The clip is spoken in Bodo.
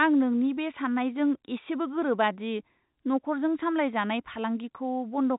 आं नोंनि बे साननायजों इसेबो गोरोबा दि नखरजों सामलायजानाय फालांगिखौ बन्द